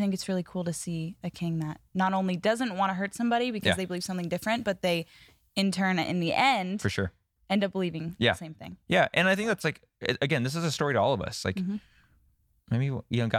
think it's really cool to see a king that not only doesn't want to hurt somebody because yeah. they believe something different, but they, in turn, in the end, for sure, end up believing yeah. the same thing. Yeah, and I think that's like again, this is a story to all of us. Like mm-hmm. maybe you know God's